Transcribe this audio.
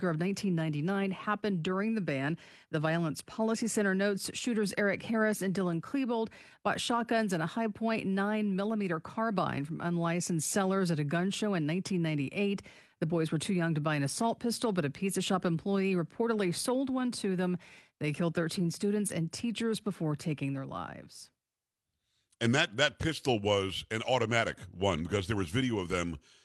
of 1999 happened during the ban. The Violence Policy Center notes shooters Eric Harris and Dylan Klebold bought shotguns and a Hi-Point 9 millimeter carbine from unlicensed sellers at a gun show in 1998. The boys were too young to buy an assault pistol, but a pizza shop employee reportedly sold one to them. They killed 13 students and teachers before taking their lives. And that, that pistol was an automatic one because there was video of them